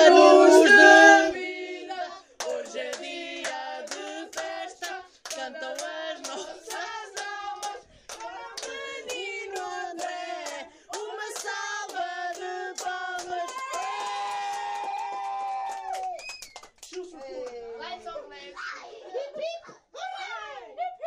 anos de vida. Hoje é dia de festa, cantam as nossas.